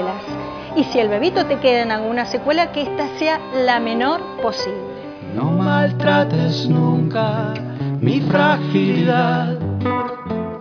Y si el bebito te queda en alguna secuela, que ésta sea la menor posible. No maltrates nunca mi fragilidad.